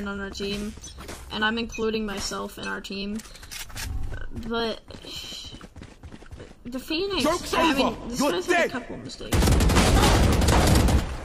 on our team, and I'm including myself in our team. But the Phoenix. Joke's I mean, this You're dead. a couple mistakes.